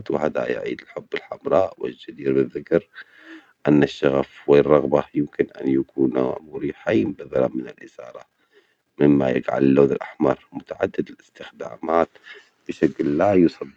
وهدايا عيد الحب الحمراء، والجدير بالذكر أن الشغف والرغبة يمكن أن يكونا مريحين بدلا من الإثارة، مما يجعل اللون الأحمر متعدد الاستخدامات بشكل لا يصدج